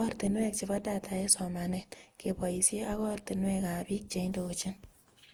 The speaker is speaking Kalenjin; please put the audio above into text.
Ortinwek chebo data eng somanet, keboisie ak ortinwekab biik cheindochin